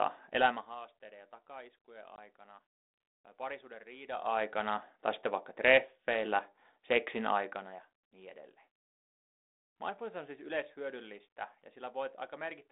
elämän ja takaiskujen aikana, parisuuden riida aikana tai sitten vaikka treffeillä, seksin aikana ja niin edelleen. Mindfulness on siis yleishyödyllistä ja sillä voit aika